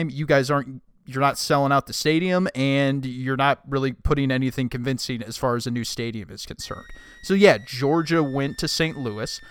you guys aren't you're not selling out the stadium and you're not really putting anything convincing as far as a new stadium is concerned. So, yeah, Georgia went to St. Louis,